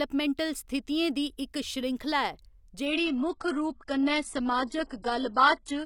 स्थितियें दी इक श्रृंखला ऐ जेह्‌‌ड़ी मुक्ख रूप कन्नै समाजक गल्ल बात